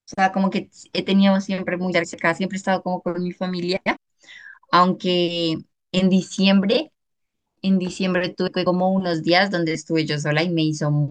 sea, como que he tenido siempre muy cerca, siempre he estado como con mi familia, aunque en diciembre En diciembre tuve como unos días donde estuve yo sola y me hizo